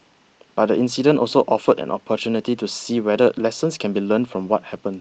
but the incident also offered an opportunity to see whether lessons can be learned from what happened